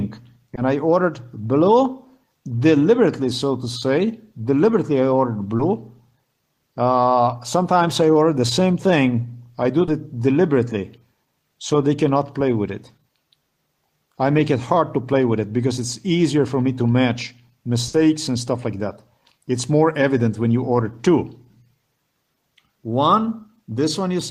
and I ordered blue deliberately so to say deliberately I ordered blue uh, sometimes I order the same thing I do it deliberately so they cannot play with it I make it hard to play with it because it's easier for me to match mistakes and stuff like that it's more evident when you order two. One, this one you